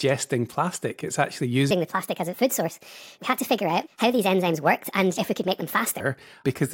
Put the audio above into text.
digesting plastic. It's actually using the plastic as a food source. We had to figure out how these enzymes worked and if we could make them faster, because